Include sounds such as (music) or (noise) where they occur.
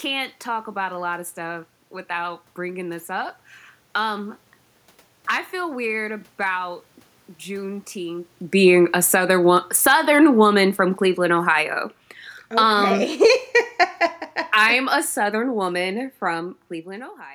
can't talk about a lot of stuff without bringing this up. Um, I feel weird about Juneteenth being a southern wo- southern woman from Cleveland, Ohio. Um, okay. Um, (laughs) I'm a Southern woman from Cleveland,